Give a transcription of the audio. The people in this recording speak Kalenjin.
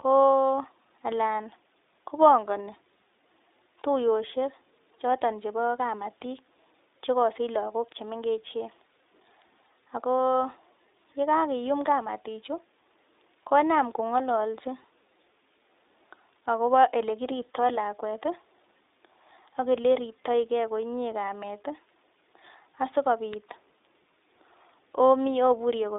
ko alan kobongoni tuyosiek choton chebo kamatik chekosich lagok chemengechen ako yekakiyum kamatichu konam kongololchi akobo ole riptoi lakwet ako ole riptogei kamet sikobit oburye